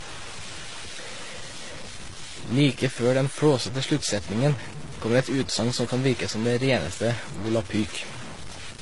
Like før den flåsete sluttsetningen, kommer et utsagn som kan virke som det reneste volapyk.